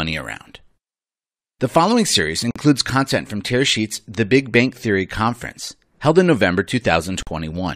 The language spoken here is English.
money around. The following series includes content from Tearsheet's The Big Bank Theory Conference, held in November 2021.